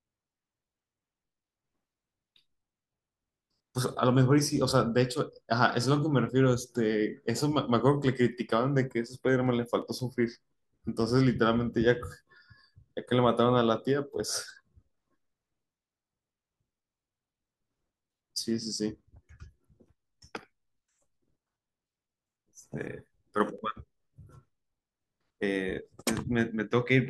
Pues a lo mejor y sí, o sea, de hecho, ajá, eso es a lo que me refiero, este, eso me, me acuerdo que le criticaban de que a ese Spider-Man le faltó sufrir. Entonces, literalmente, ya, ya que le mataron a la tía, pues, sí, sí, sí. Este, pero pues, bueno, eh, me, me tengo que ir